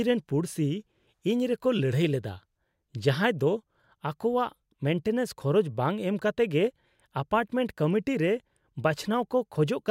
ᱤᱧᱨᱮᱱ ᱯᱩᱲᱥᱤ ᱤᱧ ᱨᱮᱠᱚ ᱞᱟᱹᱲᱦᱟᱹᱭ ᱞᱮᱫᱟ, ᱡᱟᱦᱟᱸᱭ ᱫᱚ ᱟᱠᱚᱣᱟᱜ ᱢᱮᱱᱴᱮᱱᱮᱱᱥ ᱠᱷᱚᱨᱚᱪ ᱵᱟᱝ ᱮᱢ ᱠᱟᱛᱮᱜᱮ ᱮᱯᱟᱨᱴᱢᱮᱱᱴ ᱠᱚᱢᱤᱴᱤ ᱨᱮ ᱵᱟᱪᱷᱱᱟᱣ ᱠᱚ ᱠᱷᱚᱡᱚᱜ